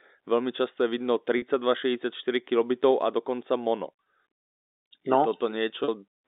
velmi často je vidno 32, 64 kilobitov a dokonce mono. No. Je toto něco,